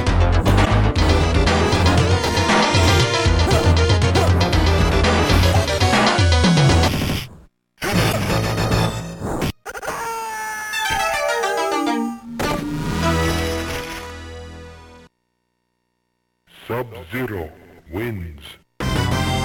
Sub-Zero wins.